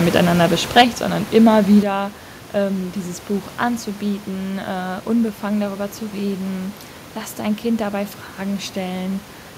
miteinander besprecht, sondern immer wieder ähm, dieses Buch anzubieten, äh, unbefangen darüber zu reden. Lass dein Kind dabei Fragen stellen